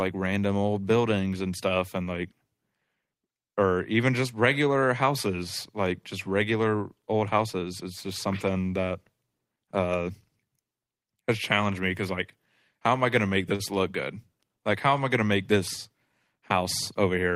like random old buildings and stuff and like or even just regular houses, like just regular old houses. It's just something that uh has challenged me because like how am I gonna make this look good? Like how am I gonna make this house over here